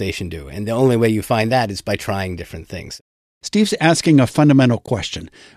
station do and the only way you find that is by trying different things steve's asking a fundamental question